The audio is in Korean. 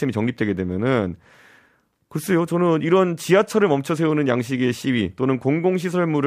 정립되게 되면은 글쎄요, 저는 이런 지하철을 멈춰 세우는 양식의 시위 또는 공공시설물을